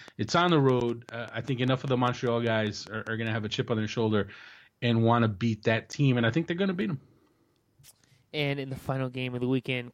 it's on the road, uh, I think enough of the Montreal guys are, are going to have a chip on their shoulder and want to beat that team. And I think they're going to beat them. And in the final game of the weekend,